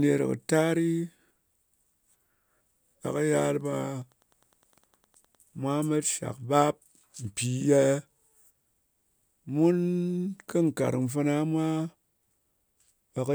ner kɨ tari, ɓe kɨ yal ɓe, mwa met shak bap. Mpi ye mun kɨ nkarng fana mwa, ɓe kɨ